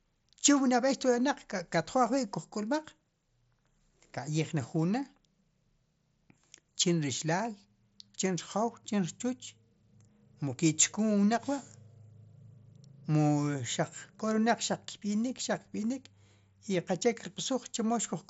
chin wu nab'eey xto'k'ulaq katjoo ajwi' kuj k'ulb'aq xtka'yiij ne juun ne' chin ri richilaay chin ri rchuch mu ki'chkum wu wnaq wa' mu xaq k'oli wnaq xaq kb'inik i qaqchee kir b'suj, chemo ikuj